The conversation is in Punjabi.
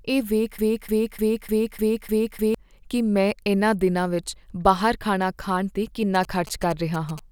ਇਹ ਵੇਖ ਕਿ ਮੈਂ ਇਨ੍ਹਾਂ ਦਿਨਾਂ ਵਿੱਚ ਬਾਹਰ ਖਾਣਾ ਖਾਣ 'ਤੇ ਕਿੰਨਾ ਖ਼ਰਚ ਕਰ ਰਿਹਾ ਹਾਂ।